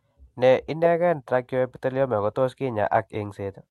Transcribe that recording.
Ne inegen trichoepithelioma kotos kinyaay ak engset.